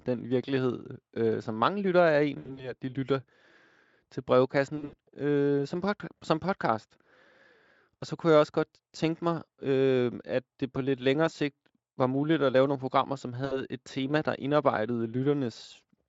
den virkelighed, øh, som mange lyttere er i, nemlig at de lytter til brevkassen øh, som, pod som podcast. Og så kunne jeg også godt tænke mig, øh, at det på lidt længere sigt var muligt at lave nogle programmer, som havde et tema, der indarbejdede lytternes